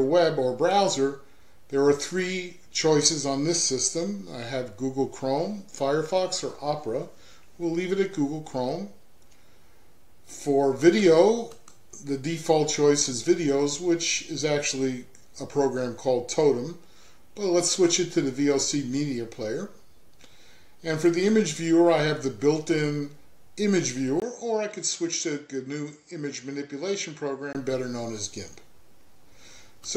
web or browser, there are three choices on this system. I have Google Chrome, Firefox, or Opera we'll leave it at Google Chrome. For video, the default choice is videos, which is actually a program called Totem, but let's switch it to the VLC media player. And for the image viewer, I have the built-in image viewer, or I could switch to the GNU image manipulation program, better known as GIMP.